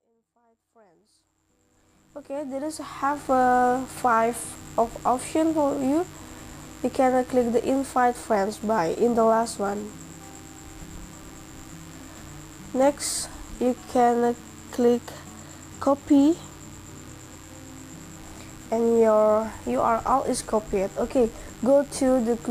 invite friends okay there is have a five of option for you you cannot click the invite friends by in the last one next you can click copy and your URL is copied okay go to the